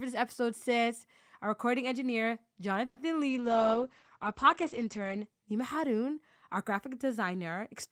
for this episode, sis. Our recording engineer, Jonathan Lillo. Our podcast intern, Nima Harun. Our graphic designer